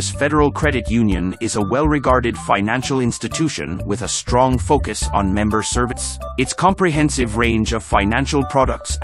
Federal Credit Union is a well-regarded financial institution with a strong focus on member service convenience. Its comprehensive range of financial products